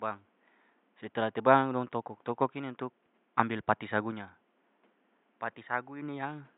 tebang. Setelah tebang dong tokok, tokok ini untuk ambil pati sagunya. Pati sagu ini yang